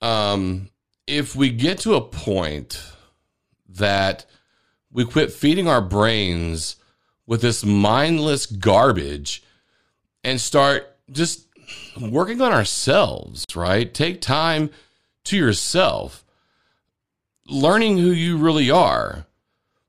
um, if we get to a point that we quit feeding our brains with this mindless garbage and start just working on ourselves, right? Take time to yourself learning who you really are.